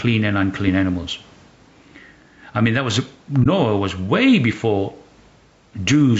clean and unclean animals I mean that was Noah was way before Jews